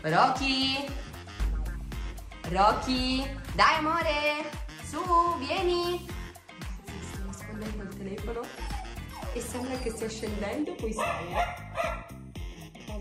Rocky! Rocky! Dai amore! Su, vieni! Ragazzi, sto nascondendo il telefono e sembra che stia scendendo, poi sale.